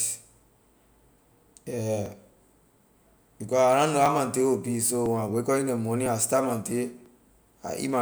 yeah because I na know how my day will be so when I wake up in ley morning I start my day I eat my